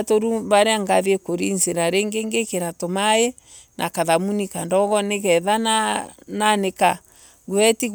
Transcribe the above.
viu varia ngathie kalinsi na kathamuni kadogo ana nanika nwa itigwe